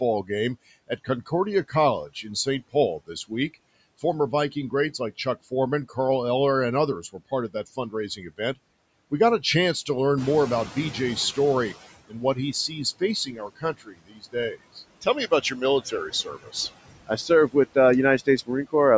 game at Concordia College in St. Paul this week. Former Viking greats like Chuck Foreman, Carl Eller, and others were part of that fundraising event. We got a chance to learn more about BJ's story and what he sees facing our country these days. Tell me about your military service. I served with the uh, United States Marine Corps. I